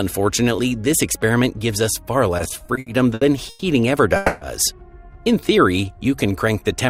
Unfortunately, this experiment gives us far less freedom than heating ever does. In theory, you can crank the